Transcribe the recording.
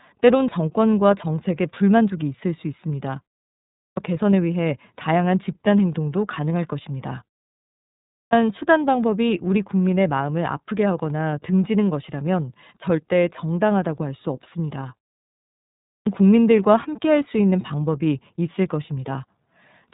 때론 정권과 정책에 불만족이 있을 수 있습니다. 개선에 위해 다양한 집단 행동도 가능할 것입니다. 하지만 수단 방법이 우리 국민의 마음을 아프게 하거나 등지는 것이라면 절대 정당하다고 할 수 없습니다. 국민들과 함께 할 수 있는 방법이 있을 것입니다.